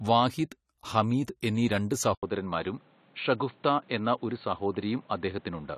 വാഹിദ്, ഹമീദ് എന്നീ രണ്ട് സഹോദരന്മാരും ഷഗുഫ്താ എന്ന ഒരു സഹോദരിയും അദ്ദേഹത്തിനുണ്ട്.